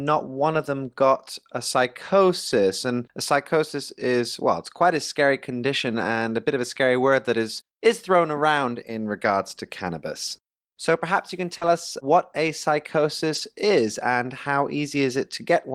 not one of them got a psychosis. And a psychosis is, well, it's quite a scary condition and a bit of a scary word that is, is thrown around in regards to cannabis. So perhaps you can tell us what a psychosis is and how easy is it to get